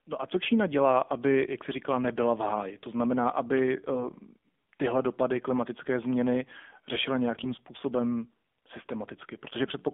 No a co Čína dělá, aby, jak se říkala, nebyla v háji? To znamená, aby eh, tyhle dopady klimatické změny řešila nějakým způsobem systematicky? Protože předpokládám,